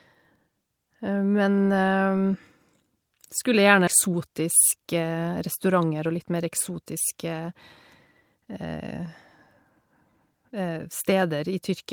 Men skulle gjerne eksotiske restauranter og litt mer eksotiske steder i Tyrkia.